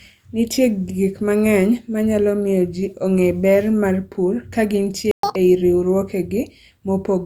Nitie gik mang'eny manyalo miyo ji ong'e ber mar pur kagintie ei riwruokegi mopogre